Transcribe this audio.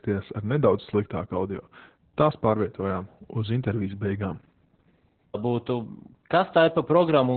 ierakstījās ar nedaudz sliktāku audio. Tās pārvietojām uz intervijas beigām. Būtu, kas tā ir par programmu